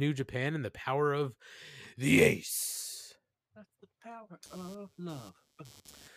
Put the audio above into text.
New Japan and the power of the ace. That's the power of love.